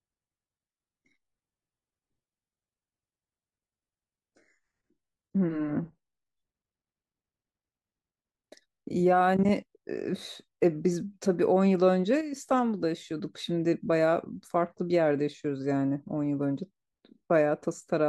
hmm. Yani üf, e, biz tabii on yıl önce İstanbul'da yaşıyorduk. Şimdi bayağı farklı bir yerde yaşıyoruz yani 10 yıl önce. Bayağı tası tarağı